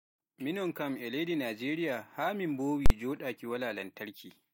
Minon kam e leydi Najeriya haa min boowi njoɗaaki waal lamtarkiji.